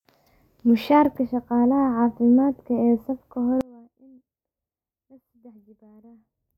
Mushaharka shaqaalaha caafimaadka ee safka hore waa in la saddex jibaaraa.